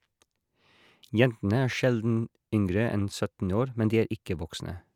- Jentene er sjelden yngre enn 17 år, men de er ikke voksne.